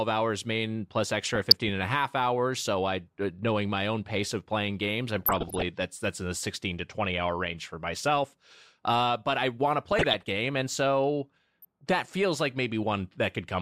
hours main plus extra 15 and a half hours so i uh, knowing my own pace of playing games i'm probably that's that's in the 16 to 20 hour range for myself uh, but i want to play that game and so that feels like maybe one that could come